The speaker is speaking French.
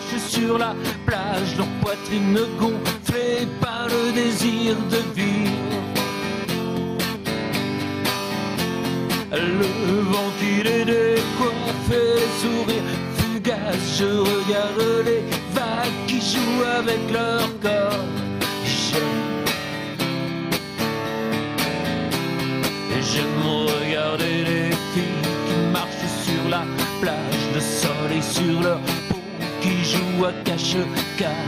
sur la plage, leur poitrine gonflée par le désir de vivre. Le vent qui les décoiffe et sourire fugace, je regarde les vagues qui jouent avec leur corps. Et j'aime regarder les filles qui marchent sur la plage, le soleil sur leur peau qui joue à cache-cache.